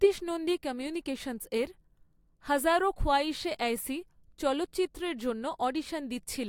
নন্দী কমিউনিকেশনসের হাজারোঁ খোয়াইশে এইসি চলচ্চিত্রের জন্য অডিশন দিচ্ছিলেন।